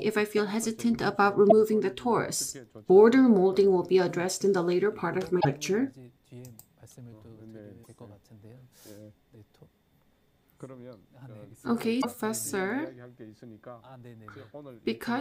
if I feel hesitant about removing the torus? Border molding will be addressed in the later part of my lecture. 뒤에 말씀을 또 드려야 같은데요. 네, 토, Okay, Professor, because